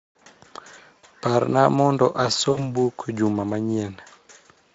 Parna mondo asom buk juma manyien